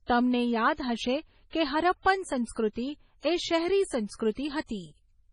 તમને યાદ હશે કે હરપ્પન સંસ્કૃતિ એ શહેરી સંસ્કૃતિ હતી.